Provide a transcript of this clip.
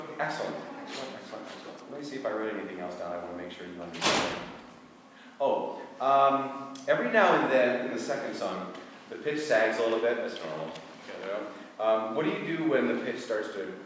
excellent. Excellent, excellent, excellent. Let me see if I wrote anything else down. I want to make sure you understand. Oh, um, every now and then in the second song, the pitch sags a little bit. That's normal. um, what do you do when the pitch starts to